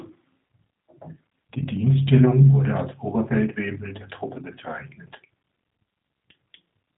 Die Dienststellung wurde als "Oberfeldwebel der Truppe" bezeichnet.